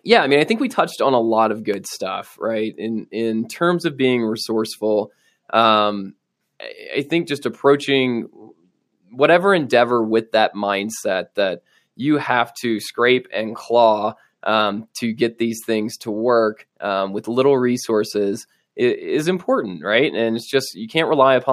yeah, I mean, I think we touched on a lot of good stuff, right? In in terms of being resourceful, um, I, I think just approaching whatever endeavor with that mindset that you have to scrape and claw um, to get these things to work um, with little resources is important, right? And it's just you can't rely upon